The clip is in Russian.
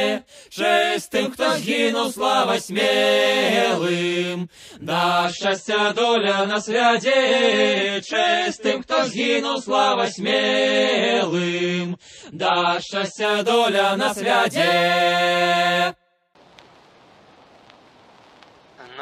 шестым хто згінуў слава смелым да шчасця доля на свядзе чыстым хто згінуў слава смелым да шчасця доля на свядзе а